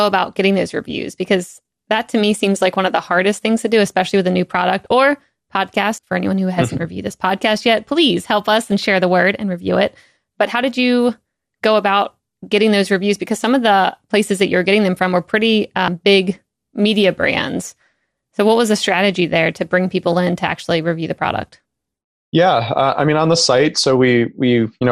about getting those reviews because that to me seems like one of the hardest things to do especially with a new product or podcast for anyone who hasn't mm-hmm. reviewed this podcast yet please help us and share the word and review it but how did you go about getting those reviews because some of the places that you're getting them from were pretty um, big media brands so, what was the strategy there to bring people in to actually review the product? Yeah, uh, I mean, on the site, so we we you know